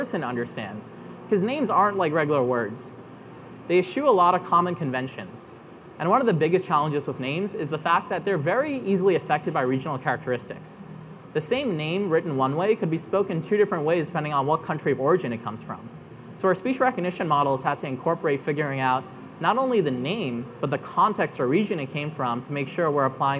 person to understand. Because names aren't like regular words. They eschew a lot of common conventions. And one of the biggest challenges with names is the fact that they're very easily affected by regional characteristics. The same name written one way could be spoken two different ways depending on what country of origin it comes from. So our speech recognition models had to incorporate figuring out not only the name, but the context or region it came from to make sure we're applying